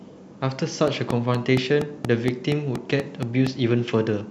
after such a confrontation the victim would get abuse even further